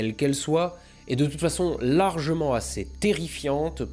qu'elle soit, est de toute façon largement assez terrifiante pour